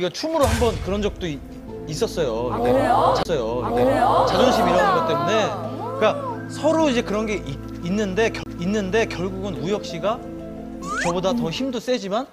이거 춤으로 한번 그런 적도 있, 었어요 아, 그래요? 자존심 이런 아. 것 때문에. 그러니까 서로 이제 그런 게 있, 있는데 결국은 우혁 씨가 저보다 더 힘도 세지만